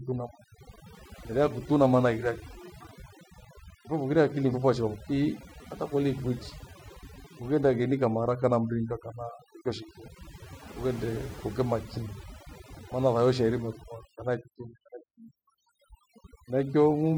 tui na mwali mera ikutuna mwana ile akiri ile mbali. Mvuvuire akili mvuvuoshioo hii hata kwili kwichi, uwinde ighinika mara, khana mringa, khana kwekiyoshikia uwinde kukimakini manahayosheri mwaipokwa kana ikutume kana ikuwine. Henaikyo